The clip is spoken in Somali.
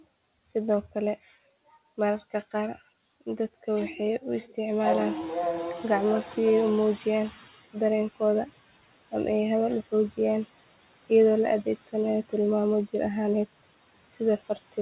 Sidoo kale, marka qaar dadka waxay u isticmaalaan gacmo si ay u muujiyaan dareenkooda ama ay hadal u xoojiyaan iyagoo adeegsanaya tilmaamo jireed, sida far